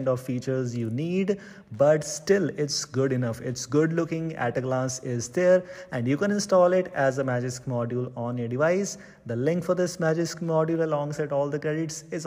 of features you need but still it's good enough it's good looking at a glance is there and you can install it as a magisk module on your device the link for this magisk module alongside all the credits is